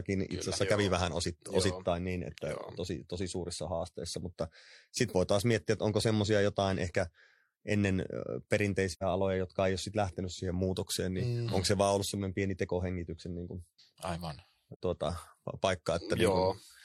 Kyllä. itse asiassa Joo. kävi vähän osit, osittain niin, että tosi, tosi suurissa haasteissa. Mutta sitten voi taas miettiä, että onko semmoisia jotain ehkä – ennen perinteisiä aloja, jotka ei ole sitten lähtenyt siihen muutokseen, niin mm. onko se vaan ollut semmoinen pieni tekohengityksen niin kuin, Aivan. Tuota, paikka, että niinku Joo. Niin kuin,